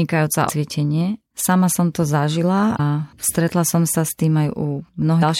vynikajúca svietenie Sama som to zažila a stretla som sa s tým aj u mnohých ďalších